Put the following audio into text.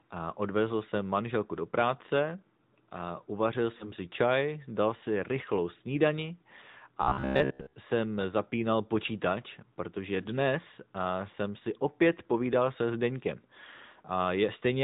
odvezl jsem manželku do práce, uvařil jsem si čaj, dal si rychlou snídani, a hned jsem zapínal počítač, protože dnes jsem si opět povídal se Deňkem. A je stejně